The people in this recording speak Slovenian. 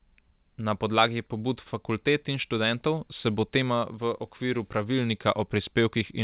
Na podlagi pobud fakultet in študentov se bo tema v okviru pravilnika o prispevkih